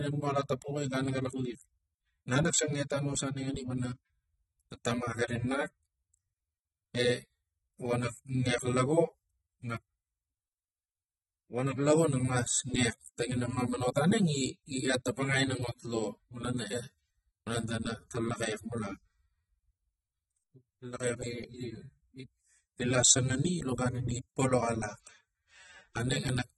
nak nol at apuxi gan naga laxliax. Nan se nget anengani pana na tamak eri nak e vonak ngex lago nak vo nak lago nak mas nges ta ngina mama nat angeng gi- gi- gi taptapangai ina ot malan tana ot laxex mula ta laxex gi- gi- gi lasangani lo gan ini gi polox alax aneng enak